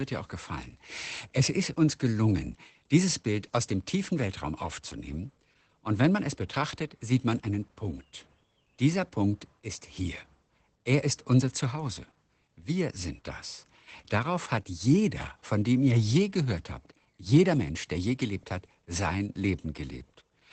wird dir auch gefallen. Es ist uns gelungen, dieses Bild aus dem tiefen Weltraum aufzunehmen und wenn man es betrachtet, sieht man einen Punkt. Dieser Punkt ist hier. Er ist unser Zuhause. Wir sind das. Darauf hat jeder, von dem ihr je gehört habt, jeder Mensch, der je gelebt hat, sein Leben gelebt.